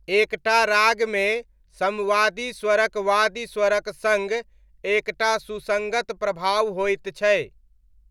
एक टा रागमे सम्वादि स्वरक वादि स्वरक सङ्ग एक टा सुसङ्गत प्रभाव होइत छै।